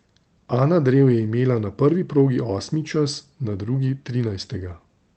Ana Drev je imela na prvi progi osmi čas, na drugi trinajstega.